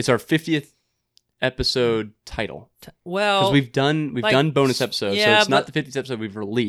It's our 50th episode title. T- well, because we've done we've like, done bonus episodes, yeah, so it's but, not the 50th episode we've released.